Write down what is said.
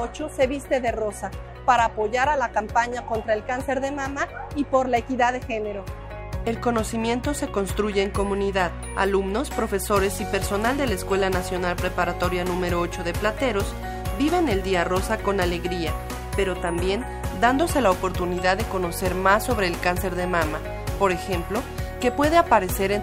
8 se viste de rosa para apoyar a la campaña contra el cáncer de mama y por la equidad de género. El conocimiento se construye en comunidad. Alumnos, profesores y personal de la Escuela Nacional Preparatoria número 8 de Plateros viven el Día Rosa con alegría, pero también dándose la oportunidad de conocer más sobre el cáncer de mama. Por ejemplo, que puede aparecer entre